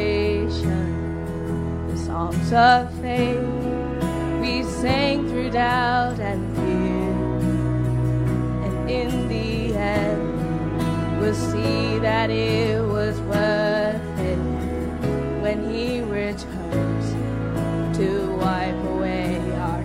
of faith. We sang through doubt and fear. And in the end, we'll see that it was worth